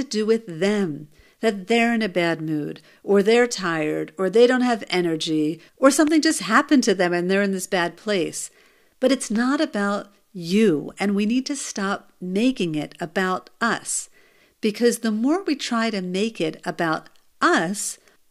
do with them that they're in a bad mood, or they're tired, or they don't have energy, or something just happened to them and they're in this bad place. But it's not about you, and we need to stop making it about us. Because the more we try to make it about us,